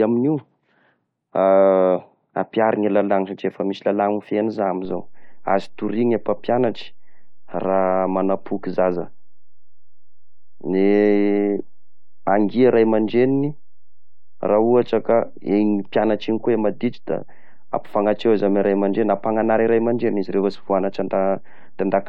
amin'io ampiarigny lalagnà satria efa misy lalanà mifehy iza amy izao, azo toriagny mpampianatry raha manapoky zaza ah, ny hangia ray aman-dreniny raha ohatra ka iny mpianatra igny koa maditra da ampifanatre azy amy ray aman-dreny, ampananara ray amn-dreny izy revo sy voanatra anda-andakilasy